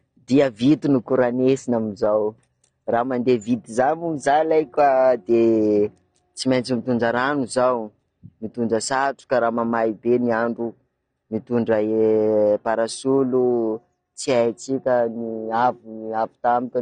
Dia vity no koranesiny amin'zao, raha mande vity zany moa zaho ley koa de tsy maintsy mitondra rano zaho, mitondra satroka raha mamay be ny andro, mitondra e' parasolo tsy haitsika ny afo- avy tampoka